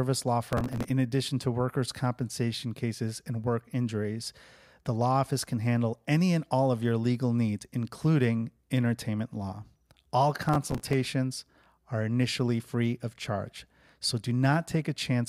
law firm, and in addition to workers' compensation cases and work injuries, the law office can handle any and all of your legal needs, including entertainment law. All consultations are initially free of charge. So do not take a chance